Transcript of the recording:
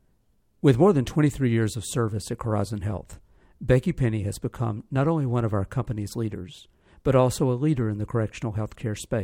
With more than 23 years of service at Corizon Health, Becky Penny has become not only one of our company's leaders, but also a leader in the correctional healthcare